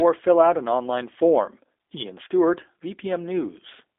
or fill out an online form. Ian Stewart, VPM News.